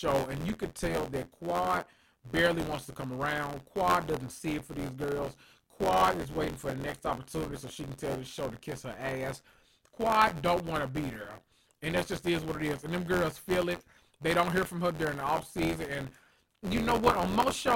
show and you could tell that Quad barely wants to come around. Quad doesn't see it for these girls. Quad is waiting for the next opportunity so she can tell this show to kiss her ass. Quad don't want to be there. And that's just is what it is. And them girls feel it. They don't hear from her during the off season. And you know what? On most shows,